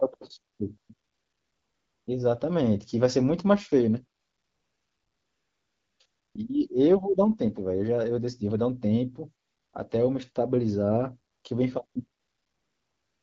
Exatamente, que vai ser muito mais feio, né? E eu vou dar um tempo, velho. Eu já eu decidi, eu vou dar um tempo até eu me estabilizar, que eu venho falar,